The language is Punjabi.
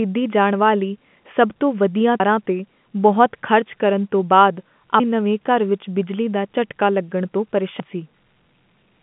ਖ਼ਰੀਦੀ ਜਾਣ ਵਾਲੀ ਸਭ ਤੋਂ ਵਧੀਆ ਤਾਰਾਂ 'ਤੇ ਬਹੁਤ ਖ਼ਰਚ ਕਰਨ ਤੋਂ ਬਾਅਦ ਆਪਣੇ ਨਵੇਂ ਘਰ ਵਿੱਚ ਬਿਜਲੀ ਦਾ ਝਟਕਾ ਲੱਗਣ ਤੋਂ ਪਰੇਸ਼ਾਨ ਸੀ।